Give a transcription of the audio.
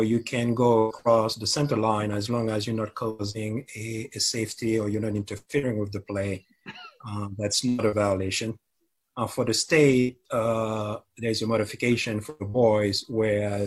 you can go across the center line as long as you're not causing a, a safety or you're not interfering with the play. Um, that's not a violation. Uh, for the state, uh, there's a modification for boys, whereas